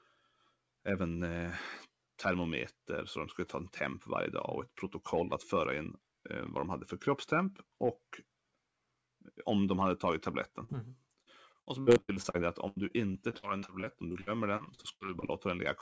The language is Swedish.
även eh, termometer, så de skulle ta en temp varje dag och ett protokoll att föra in eh, vad de hade för kroppstemp och eh, om de hade tagit tabletten. Mm. Och så blev de tillsagda att om du inte tar en tablett, om du glömmer den, så ska du bara låta den ligga